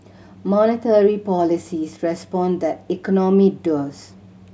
monetary policies respond tat economy does